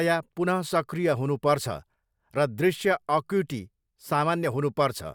पुनः सक्रिय हुनुपर्छ र दृश्य अक्युटी सामान्य हुनुपर्छ।